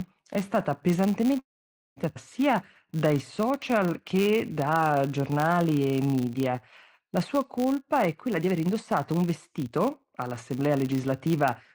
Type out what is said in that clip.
è stata pesantemente sia dai social che da giornali e media. La sua colpa è quella di aver indossato un vestito all'Assemblea legislativa